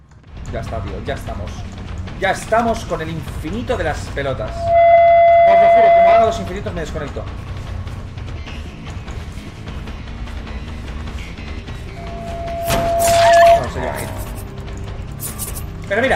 Ya está, tío, ya estamos. Ya estamos con el infinito de las pelotas. Os lo juro, como haga los infinitos me desconecto. Vamos, se Pero mira,